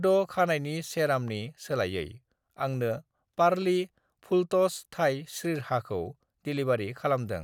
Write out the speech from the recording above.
खानायनि सेरामनि सोलायै, आंनो पारलि फुलट'स थाइ स्रिरचहाखौ डेलिबारि खालामदों।"